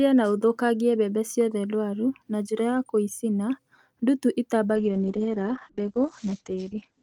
na ũthũkangie mbembe ciothe ndwaru na njĩra ya gũicina (nduutu ĩtambagio nĩ rĩera, mbegũ na tĩri).